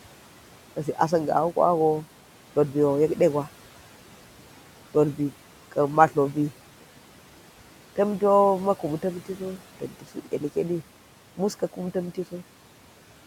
sa̱ zik asa̱ gawi kuwago tlobi wo yek de gwa, tlobi kan ma tlobi, tam tiwo ma kaan ma tlobu, tam tiwo ma kam tamtiso suk yekeni mus ka kumtamtiso